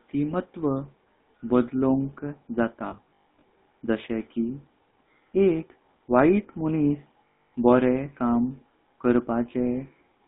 व्यक्तिमत्व बदलों जता जसे की एक वैत मोंइस बारें काम करपाचे।